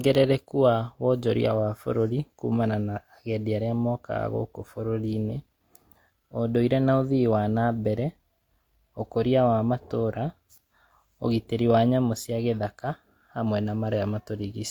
Wongerereku wa wonjoria wa bũrũri kumana na agendi arĩa mokaga gũkũ bũrũri-inĩ, ũndũire na ũthii wa nambere, ũkũria wa matũũra, ũgitĩri wa nyamu cia gĩthaka, hamwe na marĩa matũrigicĩirie.